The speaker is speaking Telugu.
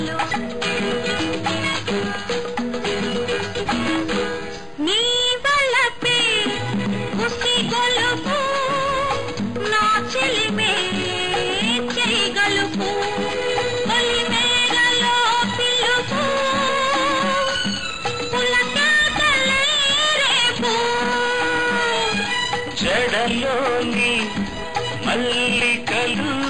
కళ్ళలోని మల్లికలు